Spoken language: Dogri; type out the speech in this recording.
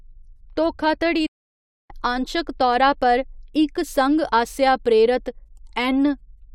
धोखाधड़ी आंशक तौरा पर इक संघ आसेआ प्रेरत, ऐन्न.